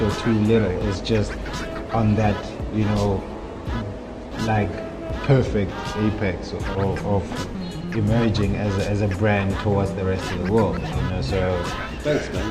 or too little. It's just on that you know like perfect apex of, of emerging as a, as a brand towards the rest of the world. You know, so thanks, man.